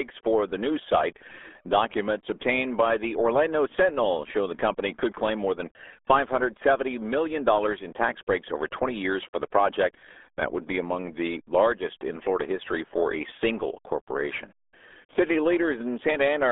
for the news site. Documents obtained by the Orlando Sentinel show the company could claim more than $570 million in tax breaks over 20 years for the project. That would be among the largest in Florida history for a single corporation. City leaders in Santa Ana